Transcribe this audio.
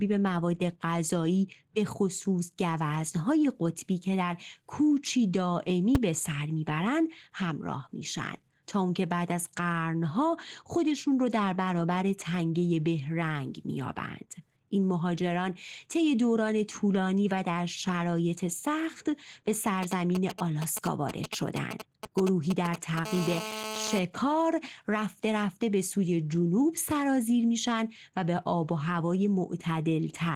به مواد غذایی به خصوص های قطبی که در کوچی دائمی به سر میبرند همراه میشن تا اون که بعد از قرنها خودشون رو در برابر تنگه بهرنگ میابند. این مهاجران طی دوران طولانی و در شرایط سخت به سرزمین آلاسکا وارد شدند گروهی در تعقیب شکار رفته رفته به سوی جنوب سرازیر میشن و به آب و هوای معتدل تر